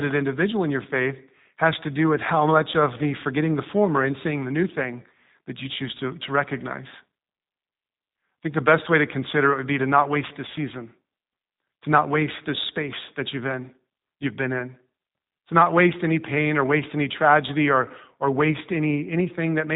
headed individually in your faith has to do with how much of the forgetting the former and seeing the new thing that you choose to, to recognize. I think the best way to consider it would be to not waste the season, to not waste the space that you've, in, you've been in, to not waste any pain or waste any tragedy or, or waste any, anything that may